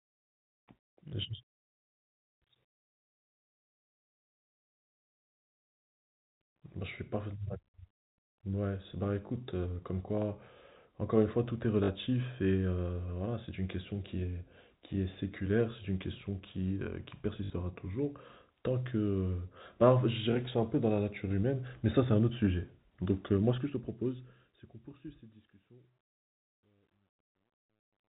je, moi, je suis pas Ouais, c'est- bah écoute, euh, comme quoi, encore une fois, tout est relatif et euh, voilà, c'est une question qui est, qui est séculaire, c'est une question qui, euh, qui persistera toujours tant que... Bah, en fait, je dirais que c'est un peu dans la nature humaine, mais ça, c'est un autre sujet. Donc, euh, moi, ce que je te propose, c'est qu'on poursuive cette discussion euh, une autre fois, où on pourra